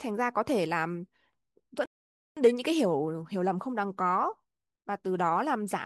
thành ra có thể làm dẫn đến những cái hiểu hiểu lầm không đáng có và từ đó làm giảm